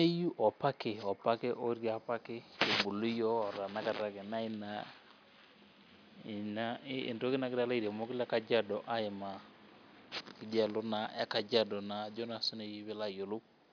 opake opake otii apa ake kibulu iyiok oo tenakata ake naa ina ina entoki nagira ilairemok le Kajiado aimaa tidia alo naa e kajiado naa ajo naa sinanu piilo ayiolou